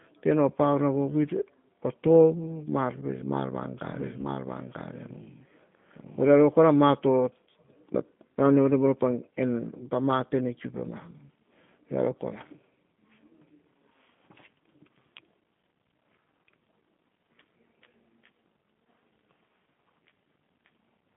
tena o pauna vo vuiri o tovi, a ma ar va garen. Oyia roya kora, a ma ar nemam ao nebaneba noma en ma tenekiu pemom. Oiya rova kora.